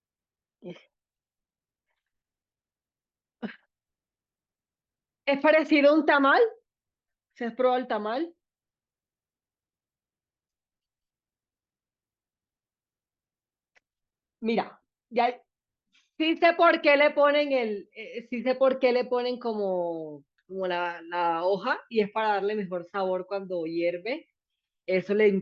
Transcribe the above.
Es parecido a un tamal. ¿Se has probado el tamal? Mira, ya sí sé por qué le ponen el, eh, sí sé por qué le ponen como, como la, la hoja y es para darle mejor sabor cuando hierve. Eso le